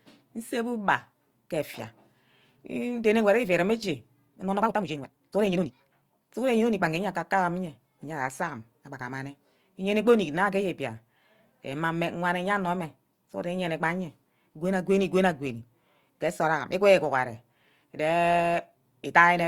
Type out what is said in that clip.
nsebe ugba ke efia, denegwed ufu rume achi, onor onor utr ameh uje ngwed sughuren uyene ornick, sughuren uyene ornick gbage uge akake, asasor-am agbe gumanne, uyene gba onick nne ke nje biang je mmangme mwan eyeanor gbe sughuren uyene gba yen awoni-aumaa quoni ke nsort agim uquiguhure je ettai